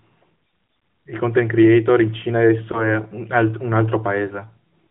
i, i content creator, in Cina adesso è un, alt- un altro paese.